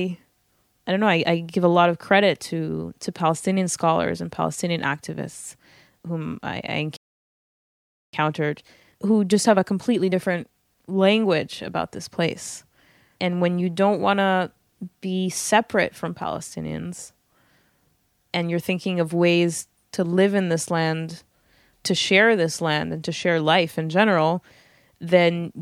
I don't know, I, I give a lot of credit to, to Palestinian scholars and Palestinian activists whom I, I encountered who just have a completely different language about this place. And when you don't want to be separate from Palestinians and you're thinking of ways to live in this land, to share this land and to share life in general, then